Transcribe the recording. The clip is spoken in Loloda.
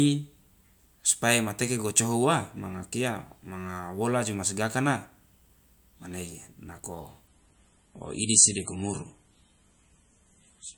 supaya ima teke gocoho wa manga kia manga wola jomasgakana manege nako oidisi de gumuru